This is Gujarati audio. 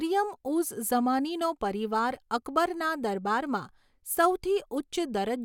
મરિયમ ઉઝ ઝમાનીનો પરિવાર અકબરના દરબારમાં સૌથી ઉચ્ચ દરજ્જો